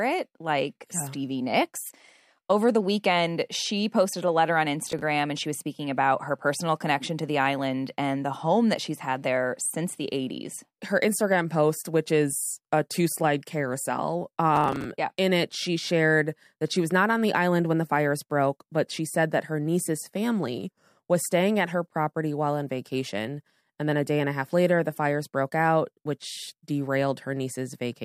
it, like yeah. Stevie Nicks over the weekend, she posted a letter on Instagram and she was speaking about her personal connection to the island and the home that she's had there since the 80s. Her Instagram post, which is a two slide carousel, um, yeah. in it, she shared that she was not on the island when the fires broke, but she said that her niece's family was staying at her property while on vacation. And then a day and a half later, the fires broke out, which derailed her niece's vacay